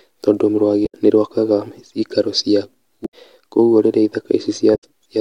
tondũ rwagĩ, nĩrwakaga cikaro ciaguo koguo rĩrĩa ithaka ici ciatha